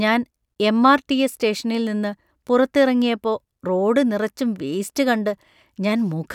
ഞാൻ എം.ആർ.ടി.എസ്. സ്റ്റേഷനിൽ നിന്ന് പുറത്തിറങ്ങിയപ്പോ റോഡ് നിറച്ചും വേസ്റ്റ് കണ്ട് ഞാൻ മുഖം